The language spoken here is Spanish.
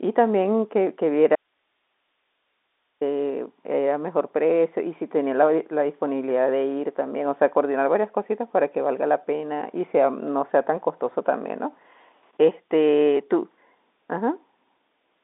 Y también que, que viera donde era mejor precio y si tenía la, la disponibilidad de ir también, o sea, coordinar varias cositas para que valga la pena y sea, no sea tan costoso también, ¿no? Este, tú, ajá,